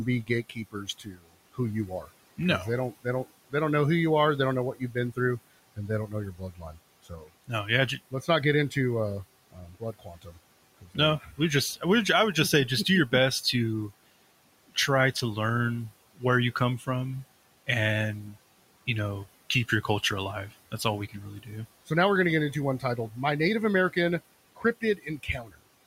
be gatekeepers to who you are no. they don't they don't they don't know who you are they don't know what you've been through and they don't know your bloodline so no yeah let's not get into uh, uh, blood quantum because uh, no we just we, i would just say just do your best to try to learn where you come from and you know keep your culture alive that's all we can really do so now we're going to get into one titled my native american cryptid encounter